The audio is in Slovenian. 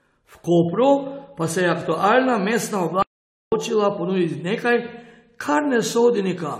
V Kopru pa se je aktualna mestna oblast odločila ponuditi nekaj, kar ne sodi nikamor.